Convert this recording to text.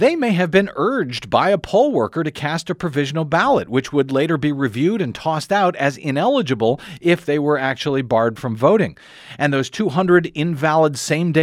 they may have been urged by a poll worker to cast a provisional ballot, which would later be reviewed and tossed out as ineligible if they were actually barred from voting. And those 200 invalid same day